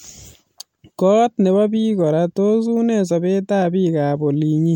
Kot nebo bik kora tos une sobetab biikab olinyi